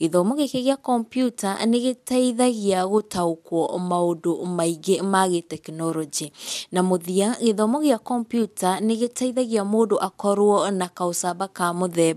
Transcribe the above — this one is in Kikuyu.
Gĩthomo gĩkĩ gĩa kompyuta nĩ gĩteithagia gũtaũkwo maũndũ maingĩ ma gĩtekinoronjia. Na mũthia gĩthomo gĩa kompyuta nĩ gĩteithagia mũndũ akorwo na kaũcamba ka muthemba